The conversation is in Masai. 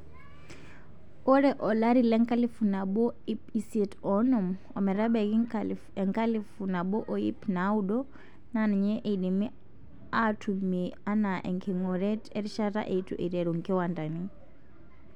Ore olari lenkalifu nabo iip isiet oonom ometabaiki enkalifu nabo o iip naaudo naa ninye eidimi aitumiya anaa enkingoret erishata eitu eiteru nkiwandani.